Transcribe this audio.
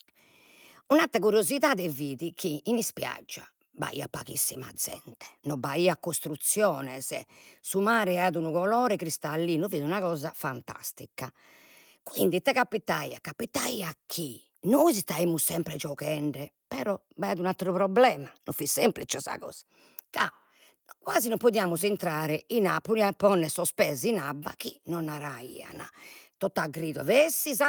Un'attera curiosidade fit chi in ispiaggia b'aiat paghissima zente, non b'aiat costruziones, su mare aiat unu colore cristallinu, fit una cosa fantastica, quindi ite capitaiat, capitaiat chi nois istaimus sempre gioghende, però b'aiat un atteru problema, non fit semplice sa cosa, ca quasi non podiamus intrare in puru a ponnes sos pes in abba chi nos naraian, totu a gridos, bessi